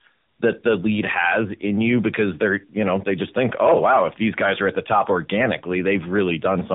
that the lead has in you because they're, you know, they just think, oh, wow, if these guys are at the top organically, they've really done